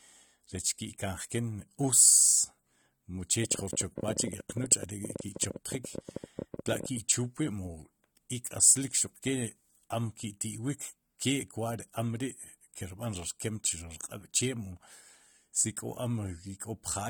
rech xki'kanjken us, muche che chjun rchukb'al chik keq nuch'are'k'ri'ki'choptjik, tla'ki'chuupwi'mu ik'aslik xuqkee am ki'ti'wiik ke kwaa ri am ri'kirb'an ri rkeem chu ri rq'aab'chee mu si k'o am ri ik'o pjaay